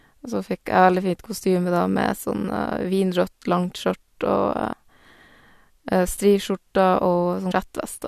Og så fikk jeg veldig fint kostyme, da, med sånn vinrødt langt skjørt og striskjorte og sånn korsettvest,